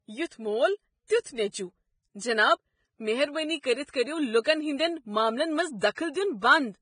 یُتھ مول تیُتھ نیچُو ۔ جِناب مہربٲنی كٔرِتھ كرٔرو لُكہٕ ہندین معاملن منٛز دخٕل دیُن بنٛد۔